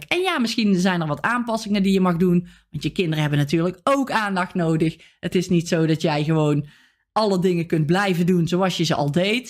En ja, misschien zijn er wat aanpassingen die je mag doen. Want je kinderen hebben natuurlijk ook aandacht nodig. Het is niet zo dat jij gewoon alle dingen kunt blijven doen zoals je ze al deed.